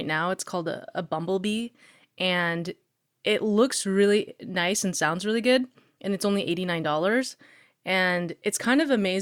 now, it's called a, a Bumblebee, and it looks really nice and sounds really good, and it's only eighty nine dollars, and it's kind of